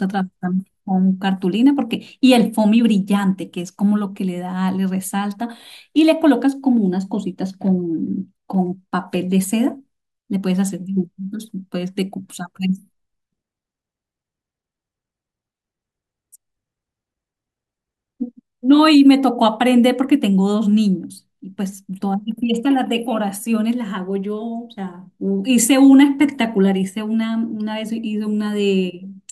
trabajar también con cartulina porque, y el foamy brillante, que es como lo que le da, le resalta, y le colocas como unas cositas con, con papel de seda. Le puedes hacer dibujitos, puedes decupar No, y me tocó aprender porque tengo dos niños. Y pues todas las fiestas, las decoraciones las hago yo. O sea, u- hice una espectacular, hice una, una vez hice una de,